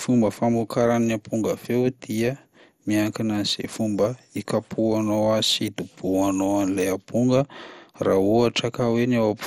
fomba famokaran'ny amponga feo dia miankina an'izay fomba hikapohanao azy sy hidobohanao an'ilay amponga, raha ohatra ka hoe ny ao